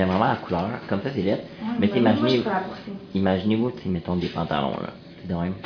vraiment la couleur, comme ça, c'est lettre. mais t'imagines. imaginez-vous, imaginez mettons des pantalons là. Hello,